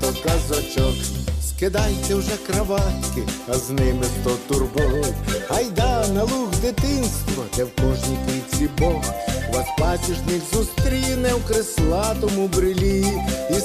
казочок кидайте вже кроватки, а з ними сто турбот. Гайда на луг дитинства, де в кожній квітці Бог. Вас пасічник зустріне в креслатому брилі, і